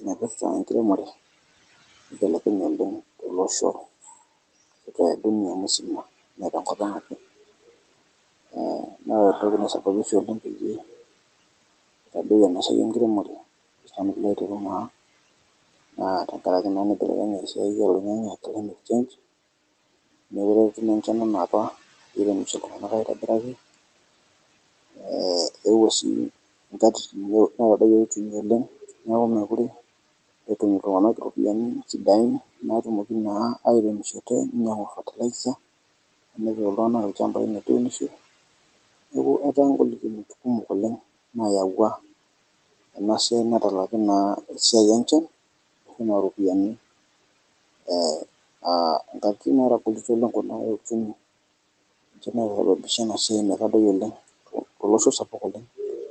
naipirita enkiremore eibelekenye oleng te loshoo ashu te dunia msima mee te nkopanga ake naa ore entoki naisababisha oleng naa etodoiye esiaai enkiremore ajosii nanu piilo aitereu naa tengaraki naa neibelekenye esiaai e loing'ang'e aa climate change mekure etumi inchan enaapa neremisho ltunganak aitobiraki, eewuo sii nmkatitin nado yoo uchumi oleng neaku mekure etum ltunganak iropiyiani sidain naatumoki naa airemisho teneinyang'u fertilizer enepik ltunganak lchambai metuunisho, neaku etaa ngolikinot kumok olenge naeawua ena siaai natalaki naa esiaai enchan ashu anaa ropiyiani aa nkatitin naatogolito uchumi ninche naeutua iropishana esiaai metadoi oleng te olosho sapuk oleng haswa